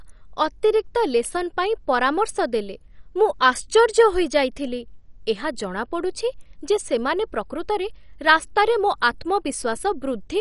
ଅତିରିକ୍ତ ଲେସନ୍ ପାଇଁ ପରାମର୍ଶ ଦେଲେ, ମୁଁ ଆଶ୍ଚର୍ଯ୍ୟ ହୋଇଯାଇଥିଲି। ଏହା ଜଣାପଡ଼ୁଛି ଯେ ସେମାନେ ପ୍ରକୃତରେ ରାସ୍ତାରେ ମୋ ଆତ୍ମବିଶ୍ୱାସ ବୃଦ୍ଧି